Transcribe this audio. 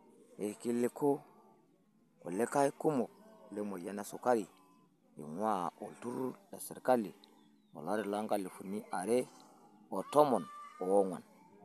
Ilkiliku kulie kumok lemoyian esukari einguaa olturrur le serkali olari loonkalifuni are o tomon oongwan.